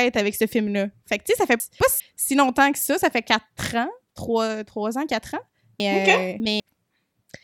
avec ce film-là. Fait que, tu sais, ça fait pas si, longtemps que ça, ça fait quatre ans, 3, trois ans, quatre ans, mais... Euh,